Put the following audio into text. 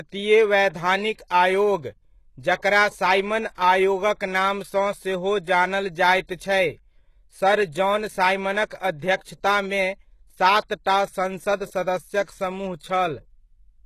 भारतीय वैधानिक आयोग जकरा साइमन आयोगक नामसँ सेहो जानल जायत छै, सर जॉन साइमनक अध्यक्षतामे सातटा संसद सदस्यक समूह छल।